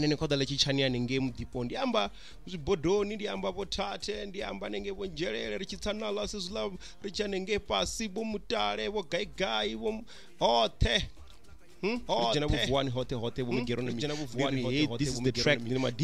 ni khoḓa lechitshani yani ngei muḓipo ndi amba zwibodoni ndi amba vho thathe ndi amba nenge vho nzhelele ri tshi tsanala sezula ri tshi hanengei fhasi vho mutale vho gaigai vho hoṱhe Hmm? ri dzhena vuvuwani hoṱhe hoṱhe vho migeroni mini ndi ri hey this is the track ndi ma